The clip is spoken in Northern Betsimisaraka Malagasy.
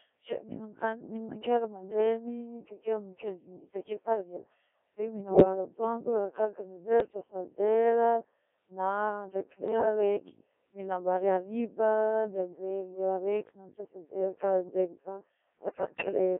satria minan-kanigny minagnan-kera amandreny akeke amin'ny dimy ambifôlo minitra akeo ny farany ela avy eo minam-bary atoandro arakarakany ndraindray antsasa-dera na ndreky lera reky, minam-bary hariva ndreky lera reky na antsasa-dera karan'zegny koa arakaraka an'le